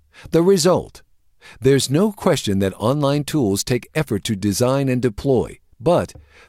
The result There's no question that online tools take effort to design and deploy, but